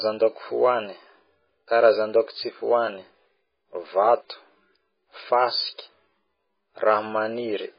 karazandaoko foanigny, karazandaoko tsy foanigny, vato, fasika, raha maniry